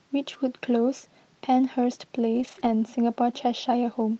Ridgewood Close Penshurst Place and Singapore Cheshire Home